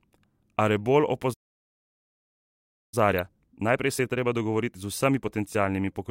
A Rebolj opozarja: "Najprej se je treba dogovoriti z vsemi potencialnimi